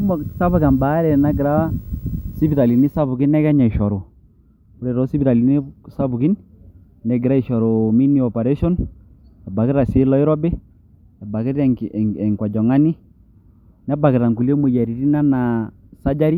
Kumok sapuk em`baare nagira sipitalini sapukin e Kenya aishoru . Ore too sipitalini sapukin neigira aishoru many operation ,ebakita sii iloor`obi , ebakita enki enkojong`ani ,nebakita nkulie moyiaritin anaa surgery